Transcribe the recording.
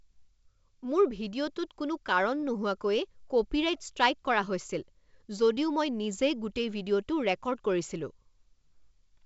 মোৰ ভিডিঅ'টোত কোনো কাৰণ নোহোৱাকৈয়ে কপিৰাইট ষ্ট্ৰাইক কৰা হৈছিল, যদিও মই নিজেই গোটেই ভিডিঅ'টো ৰেকৰ্ড কৰিছিলোঁ।